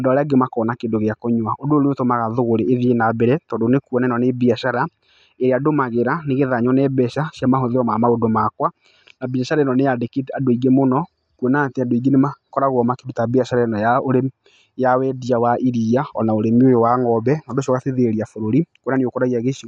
andũ arĩa angĩ makona kĩndũ gĩa kũnyua. Ũndũ ũyũ nĩ ũtũmaga thũgũrĩ ĩthiĩ na mbere, tondũ nĩ kuona ĩno nĩ biacara, ĩrĩa ndũmagĩra, nĩgetha nyone mbeca cia mahũthĩro ma maũndũ makwa. Na biacara ĩno nĩ yandĩkĩte andũ aingĩ mũno, kuona atĩ andũ aingĩ nĩ makoragwo makĩruta biacara ĩno ya ũrĩmi, ya wendia wa iriia, ona ũrĩmi ũyũ wa ng'ombe. Ũndũ ũcio ũgateithĩrĩria bũrũri, kuona nĩ ũkũragia gĩcigo,